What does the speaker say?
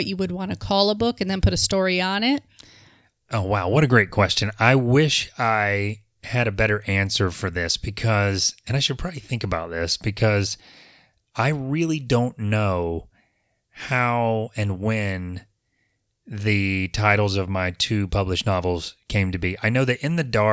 you would want to call a book and then put a story on it? Oh, wow. What a great question. I wish I had a better answer for this because, and I should probably think about this because I really don't know how and when the titles of my two published novels came to be. I know that In the